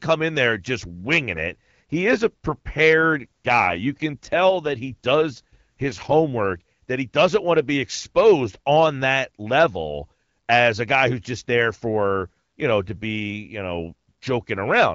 come in there just winging it he is a prepared guy. You can tell that he does his homework, that he doesn't want to be exposed on that level as a guy who's just there for, you know, to be, you know, joking around.